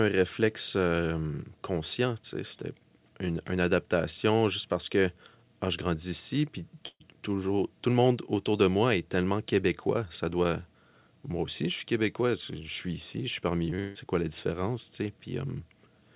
un réflexe euh, conscient. C'était une, adaptation juste parce que ah, je grandis ici, puis tout, toujours, tout le monde autour de moi est tellement québécois. Ça doit. Moi aussi, je suis québécois. Je suis ici, je suis parmi eux. C'est quoi la différence? Puis. Hum,